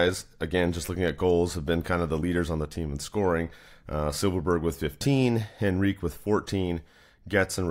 guys, again, just looking at goals, have been kind of the leaders on the team in scoring. Uh, Silfverberg with 15, Henrique with 14, Getz and